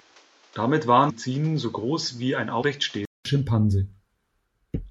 Damit waren Australopithecinen so groß wie ein aufrecht stehender Schimpanse.